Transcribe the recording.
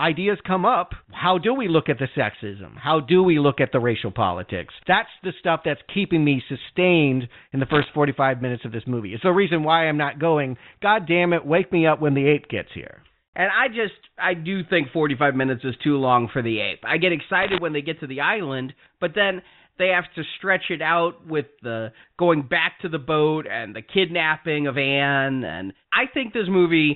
ideas come up, how do we look at the sexism? How do we look at the racial politics? That's the stuff that's keeping me sustained in the first 45 minutes of this movie. It's the reason why why I'm not going. God damn it, wake me up when the ape gets here. And I just, I do think 45 minutes is too long for the ape. I get excited when they get to the island, but then they have to stretch it out with the going back to the boat and the kidnapping of Anne. And I think this movie,